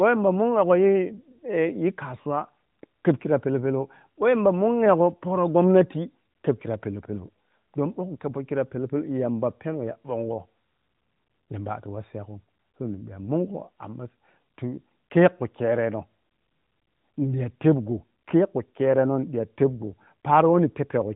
ɓou yamba mungegho bou yii kasuwa kheb khira pelou-pelou ɓou yamba munyegho poro gomnati kheb khria pelou-pelou don bou khu khebpo khira pelou-pelou yamba penou ya ɓou khu khebpo khira pelou-pelou yamba penou ya ɓongho yamba a’ti wassegho’m so, nidiya mungho a’maseyi tu-kei khu kerenoh ni diya tebgho kei khu kerenoh nidiya tebgho paro woh nitebpegho